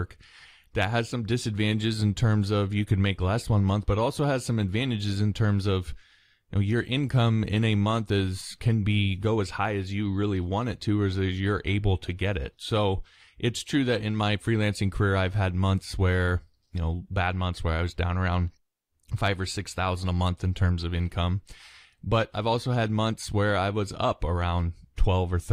work. That has some disadvantages in terms of you could make less one month, but also has some advantages in terms of you know, your income in a month is can be go as high as you really want it to, or as you're able to get it. So it's true that in my freelancing career, I've had months where you know bad months where I was down around five or six thousand a month in terms of income. But I've also had months where I was up around twelve or